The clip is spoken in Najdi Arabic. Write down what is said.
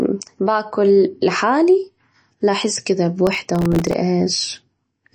بأكل لحالي، لاحظت كذا بوحدة وما أدري إيش،